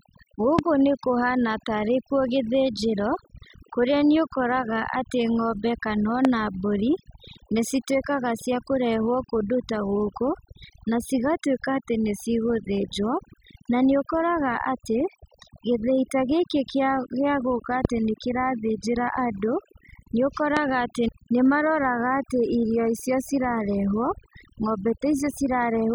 gũkũ nĩkũhana ta arĩ kũo gĩthĩnjĩro, kũrĩa nĩũkoraga atĩ ng'ombe kana ona mbũri, nĩcituĩkaga cia kũrehwo kũndũ ta gũkũ, na cigatuĩka atĩ nĩcigũthĩnjwo, na nĩũkoraga atĩ, gĩthiĩ ta gĩkĩ kĩa gĩa gũka atĩ nĩkĩrathĩnjĩra andũ, nĩũkoraga atĩ nĩmaroraga atĩ irio icio cirarehwo, ng'ombe ta icio cirarehwo